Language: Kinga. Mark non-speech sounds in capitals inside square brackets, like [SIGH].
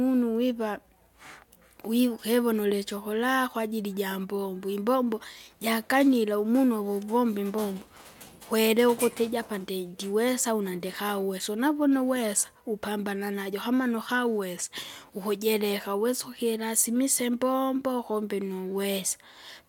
Veunu wiva, wiva ukivona ulichoraa kwajili jambombo, imbombo jakanyire. umunwa vuviomba imbombo [NOISE] kwelewa ukuti [NOISE] iji apa ndi- ndiwesa au ndikawesa. Unavuna wesa upambana najo, kama nukawese, ukujireka, wesa ukilasimise imbombo, kumbe nuwesa,